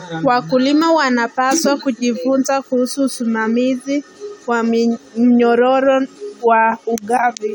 Wakulima wanapaswa kujifunza kuhusu usimamizi wa mnyororo wa ugavi.